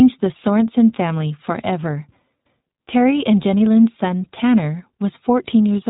changed the Sorensen family forever. Terry and Jenny Lynn's son Tanner was 14 years